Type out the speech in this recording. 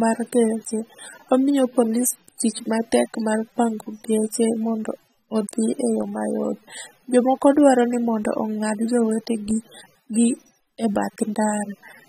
mar geche mamio police tich matek mar pango geche mondo odhi e yoo mayot. Jomoko dwaro ni mondo ong'ad jowetegi gi e bath ndara.